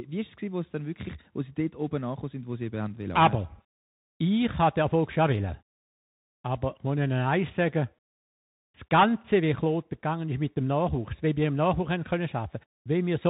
Wie, wie ist es, wo es dann wirklich, wo Sie dort oben angekommen sind, wo Sie eben wollen? Aber ich hatte Erfolg schon wollen. Aber ich muss Ihnen eins sagen, das Ganze, wie Kloten gegangen ist mit dem Nachwuchs, wie wir im Nachwuchs haben können arbeiten wie wir so